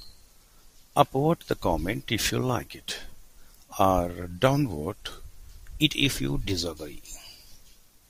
Upvote the comment if you like it, or downvote it if you disagree.